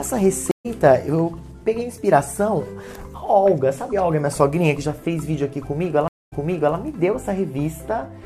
essa receita eu peguei inspiração a Olga, sabe a Olga, minha sogrinha que já fez vídeo aqui comigo? Ela me deu essa revista,